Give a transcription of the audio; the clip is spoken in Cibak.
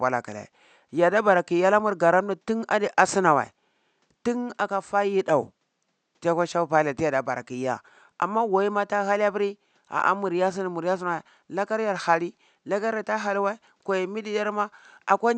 bolakile yada ba ki iyalamu garan nu tun adi asu wəi tun aka fa yiɗau tiya kwa shehu palace tuyida bara kiyi iya, amma wai ma ta liyapuri, ah ah nur iya suni, mur iya suni wa, lakar yar hali lakar ta hali wəi, kwai midiyar ma akwa